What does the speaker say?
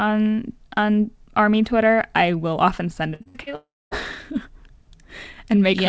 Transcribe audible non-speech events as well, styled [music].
on on Army Twitter, I will often send it to Kayla [laughs] and make yes,